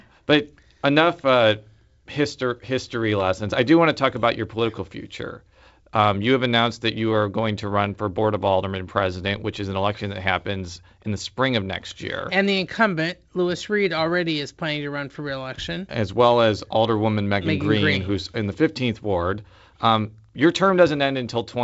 but enough uh, histor- history lessons. I do want to talk about your political future. Um, you have announced that you are going to run for Board of Aldermen president, which is an election that happens in the spring of next year. And the incumbent, Lewis Reed, already is planning to run for reelection. As well as Alderwoman Megan, Megan Green, Green, who's in the 15th ward. Um, your term doesn't end until